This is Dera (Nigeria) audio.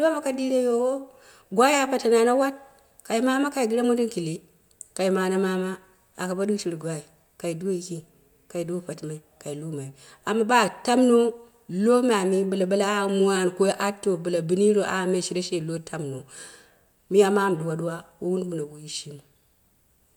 dire yowo gwai a pateni hanne wat kai mama kai gire mondin kile kai ma mama aka bo ɗiutiru gwai kai do patimai kai do lumai amma ba tamno, lowo maami bila ɓale a mua kwai atta biila bɨu yiro ah me shire she lowo tamno, miya mamu ɗwa-ɗuwa woi wun bina woyi shimiu.